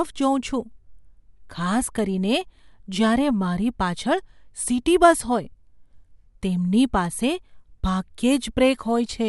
જોઉં છું, ખાસ કરીને જ્યારે મારી પાછળ સિટી બસ હોય. તેમની પાસે ભાગ્યે જ બ્રેક હોય છે.